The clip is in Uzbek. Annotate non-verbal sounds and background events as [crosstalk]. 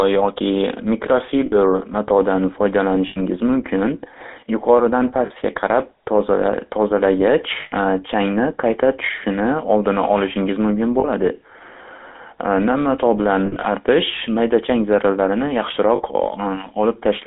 yoki mikrofiber matodan foydalanishingiz mumkin. Yuqoridan pastga qarab toza-tozalagach [hesitation] changni qayta tushishini oldini olishingiz mumkin bo'ladi. Nam mato bilan artish mayda chang zarralarini yaxshiroq ol-olib